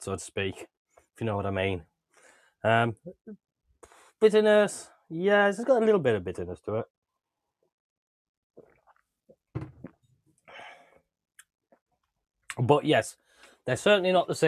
so to speak, if you know what I mean. Um, bitterness, yeah, it's got a little bit of bitterness to it. But yes, they're certainly not the